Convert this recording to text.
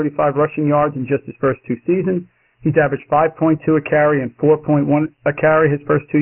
rushing yards in just his first two seasons. He's averaged 5.2 a carry and 4.1 a carry his first two